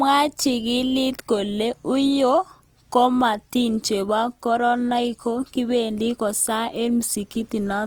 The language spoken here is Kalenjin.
chikilik kole, uyo kabatik chebo koranotok ko kibeendi kosae eng msikitiit